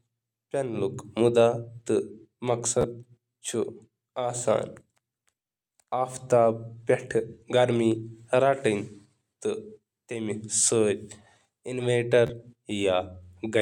پینلُک مقصد چھُ آفتابَس منٛز گارمی حٲصِل کرُن یہِ چھُ اِنوینٹر